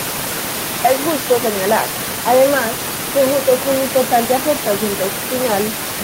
Es justo señalar, además, que junto con importante aportación doctrinal,